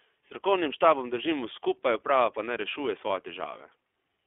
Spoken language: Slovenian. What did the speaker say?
S strokovnim štabom držimo skupaj, uprava pa naj rešuje svoje težave.